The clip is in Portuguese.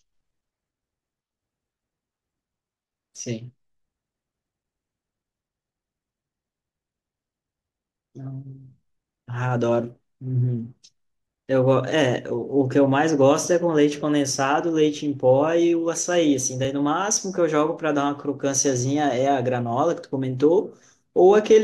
sim. Não. Ah, adoro. Uhum. Eu, go- é, o, o que eu mais gosto é com leite condensado, leite em pó e o açaí, assim. Daí, no máximo que eu jogo para dar uma crocânciazinha é a granola que tu comentou, ou aqueles